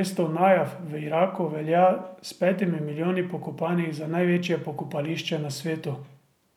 mestu Najaf v Iraku velja s petimi milijoni pokopanih za največje pokopališče na svetu.